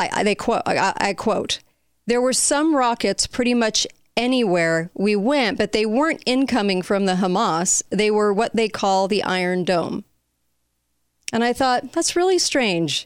I, I they quote, I, I quote, there were some rockets pretty much anywhere we went, but they weren't incoming from the Hamas. They were what they call the Iron Dome. And I thought, that's really strange.